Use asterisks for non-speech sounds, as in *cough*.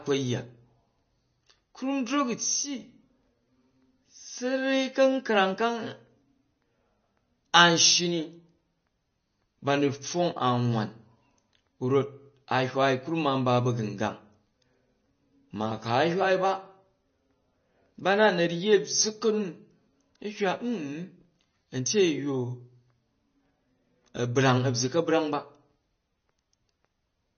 kpa̱ yya krum drok u̱ tyyi sarai ka̱nkrang a ka an shyi ni ba nu pfwong an wan rot a hywai krum an ba ba̱gungang ha ku a hywai ba, ba na na̱ ryyi a̱ ka̱nu a̱ hywa *hesitation* a̱ntyo a̱yyu a̱ brang a̱ byyi ka̱brang ba,